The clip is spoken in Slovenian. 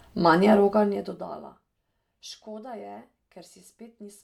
Manja Rogan je dodala: "Škoda je, ker si spet nismo